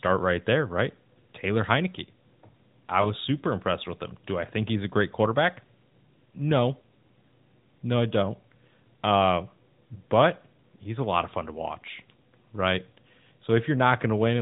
start right there, right? Taylor Heinicke, I was super impressed with him. Do I think he's a great quarterback? No, no, I don't. Uh, but he's a lot of fun to watch, right? So if you're not going to win, at